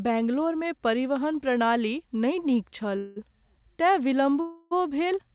बैंगलोरमे परिवहन प्रणाली नहि नीक छल, तेँ विलम्बो भेल